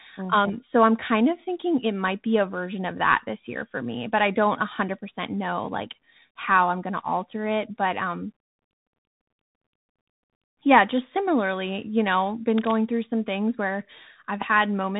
Mm-hmm. Um, so I'm kind of thinking it might be a version of that this year for me, but I don't 100% know like how I'm going to alter it. But um, yeah, just similarly, you know, been going through some things where I've had moments